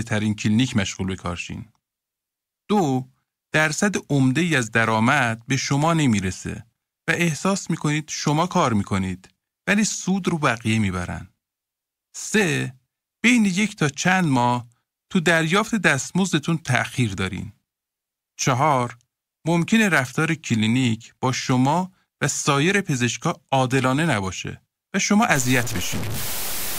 ترین کلینیک مشغول به کارشین. دو، درصد عمده ای از درآمد به شما نمیرسه و احساس میکنید شما کار میکنید ولی سود رو بقیه میبرن. سه، بین یک تا چند ماه تو دریافت دستمزدتون تأخیر دارین. چهار، ممکن رفتار کلینیک با شما و سایر پزشکا عادلانه نباشه و شما اذیت بشین.